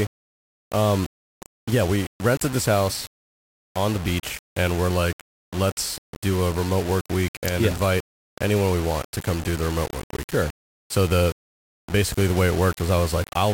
um, yeah, we rented this house on the beach, and we're like, let's do a remote work week and yeah. invite anyone we want to come do the remote work week. Sure. So the basically the way it worked was I was like, I'll